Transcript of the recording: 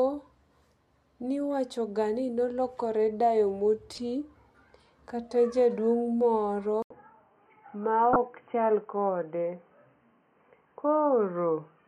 niwacho ga ni nolokore dayo moti kata jaduong' moro ma ok chal kode. Koro